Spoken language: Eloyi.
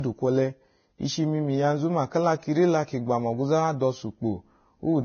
kujele ishimi miga yi ma ada ole uwu adauso ukpo